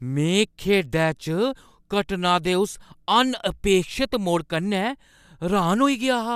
में खेढै च घटनां दे उस अनअपेक्षत मोड़ कन्नै र्‌हान होई गेआ हा।